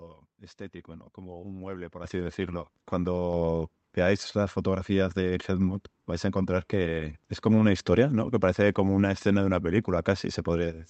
estético, ¿no? como un mueble, por así decirlo. Cuando veáis las fotografías de Helmut, vais a encontrar que es como una historia, ¿no? Que parece como una escena de una película, casi se podría decir.